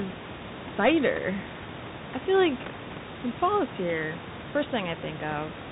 cider. I feel like when fall is here, the first thing I think of